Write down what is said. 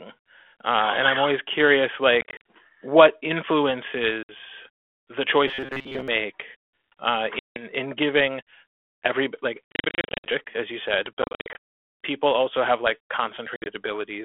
uh, oh and I'm always curious, like, what influences the choices that you make uh, in giving every like everybody has magic, as you said, but like people also have like concentrated abilities